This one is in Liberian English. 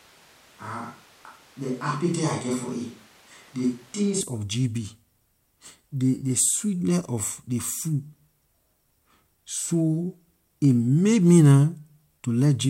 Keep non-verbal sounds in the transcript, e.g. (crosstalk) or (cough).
(hesitation) ley appetite I geh for it ley taste of gb ley sweetness of ley food so aay make me nah to like